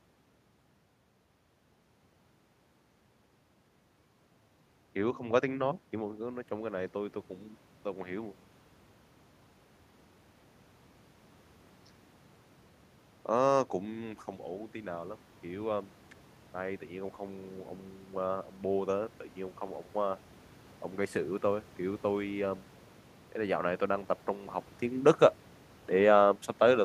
kiểu không có tiếng nói kiểu mọi người nói trong cái này tôi tôi cũng tôi cũng hiểu Ờ, cũng không ổn tí nào lắm kiểu um, đây tự nhiên ông không ông uh, ông bô đó tự nhiên ông không ông uh, ông gây sự với tôi kiểu tôi um, cái là dạo này tôi đang tập trung học tiếng Đức á để ờ, sắp tới là